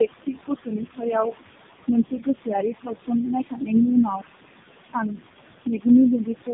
dyslexic गथ'नि सायाव मोनसे गोसोआरि सावथुन नायखांनायनि उनाव आं मेगननि मोदैखौ